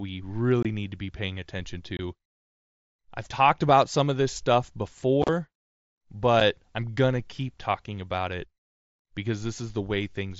we really need to be paying attention to I've talked about some of this stuff before, but I'm going to keep talking about it because this is the way things